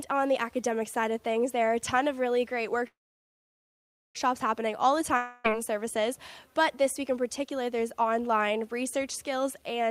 on the academic side of things, there are a ton of really great workshops happening all the time student services. But this week in particular, there's online research skills and